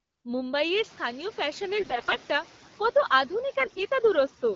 মুম্বইয়ের স্থানীয় ফ্যাশনের ব্যাপারটা কত আধুনিক আর কেতাদুরস্ত।